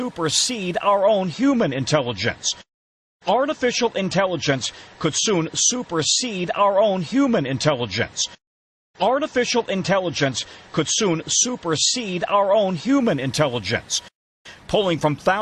supersede our own human intelligence. Artificial intelligence could soon supersede our own human intelligence. Artificial intelligence could soon supersede our own human intelligence. Pulling from